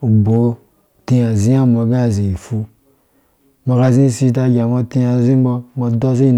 uboo atiazia mɔ gɛ unga azi ifu umbɔ ka azi isita igambɔ ati azimbɔ umbɔ adosi